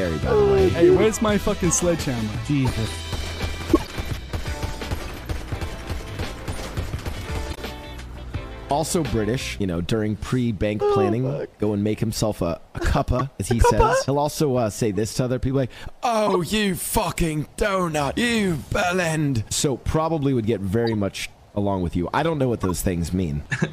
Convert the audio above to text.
Harry, by the way. Hey, where's my fucking sledgehammer? Jesus also British, you know, during pre-bank oh planning, oh, go and make himself a, a cuppa, as he says. Cuppa? He'll also uh, say this to other people, like, "Oh, you fucking donut, you bellend." So probably would get very much along with you. I don't know what those things mean.